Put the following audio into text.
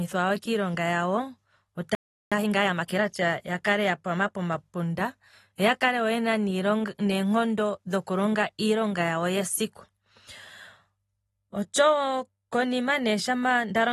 yawo yongula, opo ngaa yahe ya pama pomapunda, yo yakale yena eenkondo dhoku longa iilonga yawo yesiku, otshowo, konima shampa